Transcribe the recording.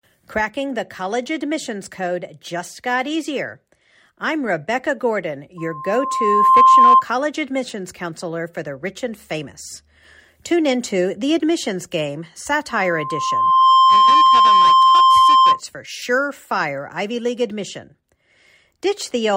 Cracking the college admissions code just got easier. I'm Rebecca Gordon, your go to fictional college admissions counselor for the rich and famous. Tune into The Admissions Game Satire Edition and uncover my top secrets for surefire Ivy League admission. Ditch the